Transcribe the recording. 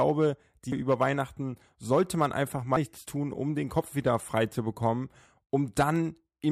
glaube, die über Weihnachten sollte man einfach mal nichts tun, um den Kopf wieder frei zu bekommen, um dann